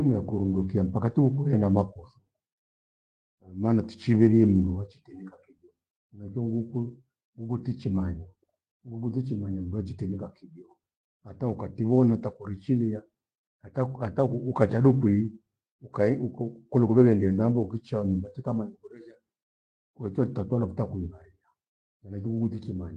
yakurundukia mpaka tikukwee hena makotho. maana tuchiphirie mdu atichinika kijo. Henachio nguku tichimanya, nguku tichimanya mndu achenika kijo. Hata ukatiphona takurichilia ata- atau- ukachadukwii, ukae uku kole kuleghendie ndambo ukichani katikamanya kuria kwatia ntapoa nakutakuimariva henachio nguku tichimanya